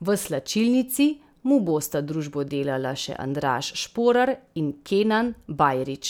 V slačilnici mu bosta družbo delala še Andraž Šporar in Kenan Bajrić.